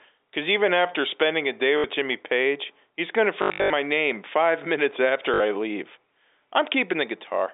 Because even after spending a day with Jimmy Page, he's going to forget my name five minutes after I leave. I'm keeping the guitar.